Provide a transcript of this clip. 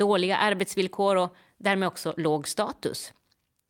dåliga arbetsvillkor och därmed också låg status.